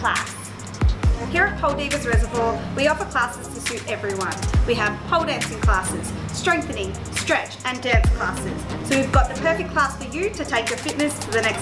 class. Here at Pole Divas Reservoir, we offer classes to suit everyone. We have pole dancing classes, strengthening, stretch and dance classes. So we've got the perfect class for you to take your fitness to the next